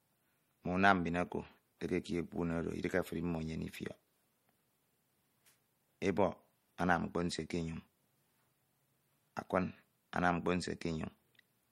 mme unam mbin oko ekeki ekpun. Oro idighe efuri mmo enyene ifiọk, ebọk anam mkpo nsie ke enyoñ, akwin anam mkpo nsie ke enyoñ,